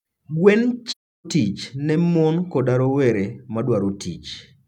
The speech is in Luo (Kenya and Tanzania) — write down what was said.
gwen tich ne mon koda rowere madwaro tich.